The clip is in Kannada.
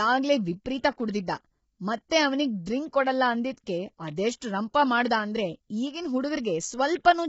ಅದಾಗ್ಲೇ ವಿಪ್ರೀತ ಕುಡ್ದಿದ್ದ, ಮತ್ತೆ ಅವ್ನಿಗ್ ಡ್ರಿಂಕ್‌ ಕೊಡಲ್ಲ ಅಂದಿದ್ಕೆ ಅದೆಷ್ಟ್‌ ರಂಪ ಮಾಡ್ದ ಅಂದ್ರೆ ಈಗಿನ್‌ ಹುಡ್ಗರ್ಗೆ ಸ್ವಲ್ಪನೂ